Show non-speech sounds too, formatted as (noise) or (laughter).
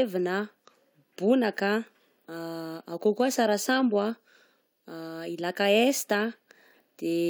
Bonaka, (hesitation) akô koa Sarasambo, (hesitation) Ilaka Est, de